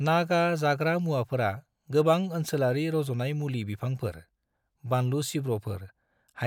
नागा जाग्रा मुवाफोरा गोबां ओनसोलारि रज'नाय मुलि बिफांफोर, बानलु सिब्र'फोर,